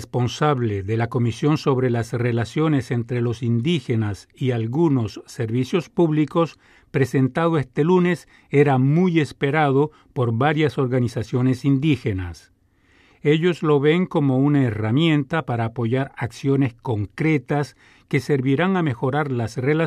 responsable de la Comisión sobre las Relaciones entre los Indígenas y algunos servicios públicos, presentado este lunes, era muy esperado por varias organizaciones indígenas. Ellos lo ven como una herramienta para apoyar acciones concretas que servirán a mejorar las